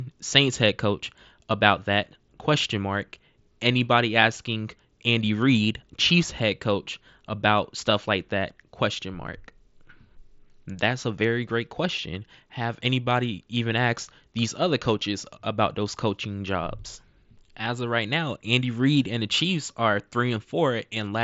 Saints head coach, about that question mark anybody asking Andy Reid, Chiefs head coach, about stuff like that? Question mark. That's a very great question. Have anybody even asked these other coaches about those coaching jobs? As of right now, Andy Reid and the Chiefs are 3 and 4 and